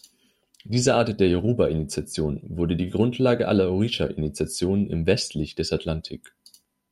Diese Art der Yoruba-Initiation wurde die Grundlage aller Orisha Initiationen im westlich des Atlantik.